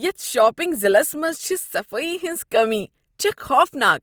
یتھ شاپنگ ضلعس منٛز چھ صفٲیی ہنٛز کٔمی چھےٚ خوفناک۔